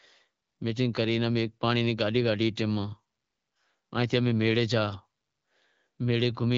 میٹنگ کری، پانڑی ری گاڈی